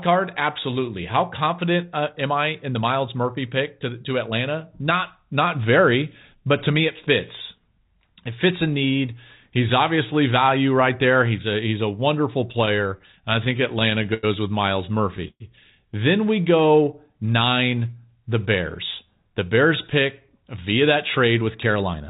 card? Absolutely. How confident uh, am I in the Myles Murphy pick to to Atlanta? Not not very, but to me it fits. It fits a need. He's obviously value right there. He's a he's a wonderful player. And I think Atlanta goes with Myles Murphy. Then we go nine, the Bears. The Bears pick via that trade with Carolina.